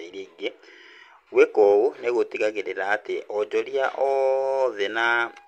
iria ingĩ. Gwĩka ũũ nĩ gũtigagĩrĩra atĩ aonjoria othe na